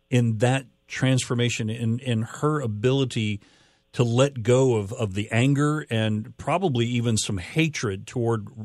in that transformation in in her ability to let go of, of the anger and probably even some hatred toward